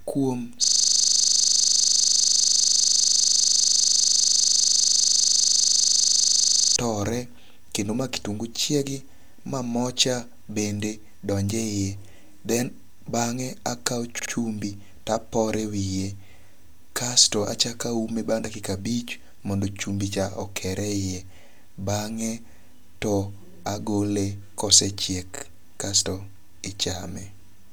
kuom tore kendo ma kitungu chiegi ma mo cha bende donje yie. Then bang'e akaw chumbi to apore e wiye. Kasto achak aume bang' dakika abich mondo chumbi cha okere e yie bang'e to agole kosechiek. Kasto ichame.